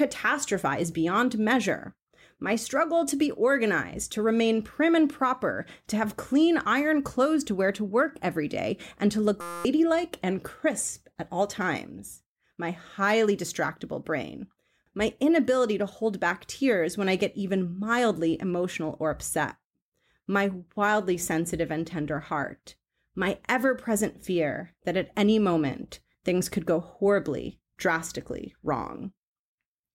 catastrophize beyond measure, my struggle to be organized, to remain prim and proper, to have clean iron clothes to wear to work every day, and to look ladylike and crisp at all times. My highly distractible brain. My inability to hold back tears when I get even mildly emotional or upset. My wildly sensitive and tender heart. My ever present fear that at any moment things could go horribly, drastically wrong.